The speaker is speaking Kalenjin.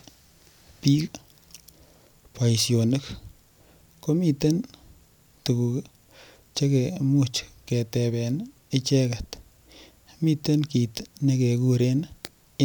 biik boishonik komiten tukuk chekemuch keteben icheket miten kiit nekekuren